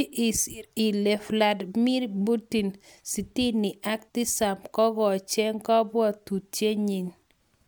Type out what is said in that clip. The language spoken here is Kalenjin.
isir ile Vladimir Putin,67, kokacheng kapwatitengyn